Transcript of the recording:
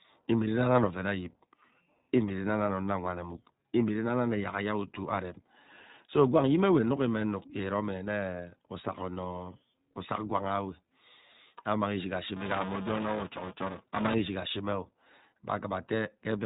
imiereni ani oven aship imierenani ani omo awam anung imierenani ani eyak ayak uttuu areum so gwang yimewe inuk me nuuk iromime nnee usak onoor usak gwanwe ameng ishig ashime ighaha mme obie ono we uchoro uchoro anang ishig ashine oh abiem atee